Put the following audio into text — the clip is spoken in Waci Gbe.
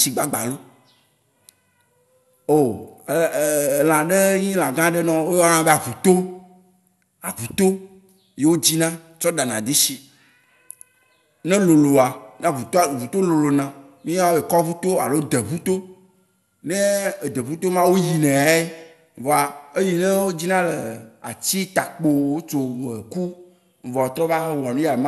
gbagbalo. elã ɖe nyi lã gã ɖe nawó. Wó yɔ na be aʋuto. Aʋuto ye wó dzi na tsɔ ɖa na deshi. Ne e loloa, ne aʋutoa aʋuto lolo na, mi yɔ na be kɔʋuto alo deʋuto. Ne- edeʋuto ma, wó yiyi na yea ye. Vɔa eyi ne wó dzi na le atsi takpo yi wó tsɔ be ku vɔa trɔ va